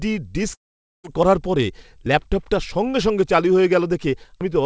disk করার পরে ল্যাপটপটা সঙ্গে সঙ্গে চালু হয়ে গেল দেখে আমি তো